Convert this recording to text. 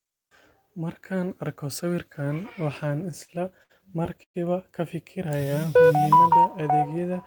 Markaan arko sawirkan, waxaan isla markiiba ka fikirayaa muhiimadda adeegyada